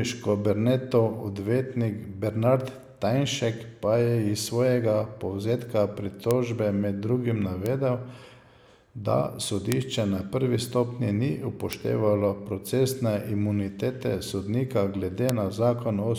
Škobernetov odvetnik Bernard Tajnšek pa je iz svojega povzetka pritožbe med drugim navedel, da sodišče na prvi stopnji ni upoštevalo procesne imunitete sodnika glede na zakon o